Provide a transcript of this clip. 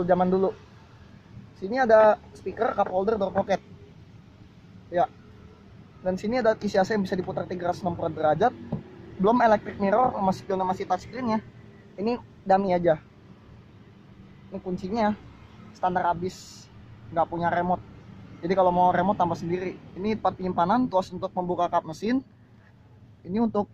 zaman dulu sini ada speaker cup holder door pocket ya dan sini ada kisi AC yang bisa diputar 360 derajat belum electric mirror masih masih touchscreen ya ini dummy aja ini kuncinya ya. standar habis nggak punya remote jadi kalau mau remote tambah sendiri ini tempat penyimpanan tuas untuk membuka kap mesin ini untuk